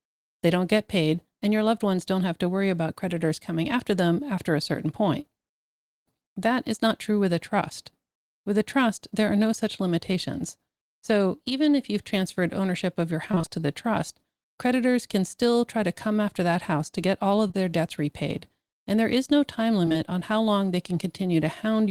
They don't get paid, and your loved ones don't have to worry about creditors coming after them after a certain point. That is not true with a trust. With a trust, there are no such limitations. So even if you've transferred ownership of your house to the trust, creditors can still try to come after that house to get all of their debts repaid. And there is no time limit on how long they can continue to hound